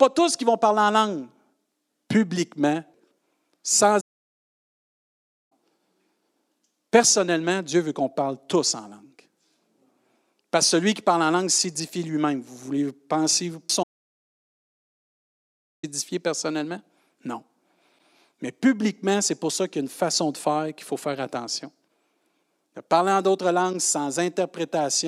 pas tous qui vont parler en langue. Publiquement, sans Personnellement, Dieu veut qu'on parle tous en langue. Parce que celui qui parle en langue s'édifie lui-même. Vous voulez penser, pensons-nous s'édifier personnellement? Non. Mais publiquement, c'est pour ça qu'il y a une façon de faire qu'il faut faire attention. Parler en d'autres langues sans interprétation